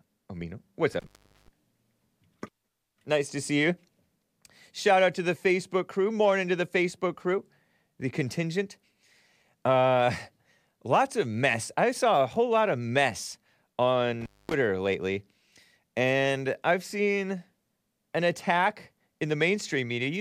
Palomino. What's Nice to see you. Shout out to the Facebook crew. Morning to the Facebook crew, the contingent. Uh, lots of mess. I saw a whole lot of mess on Twitter lately, and I've seen an attack in the mainstream media. You